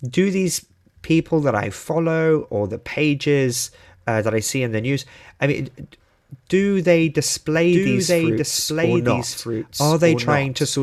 do these people that I follow or the pages uh, that I see in the news. I mean, do they display these fruits or not? Are they trying to sort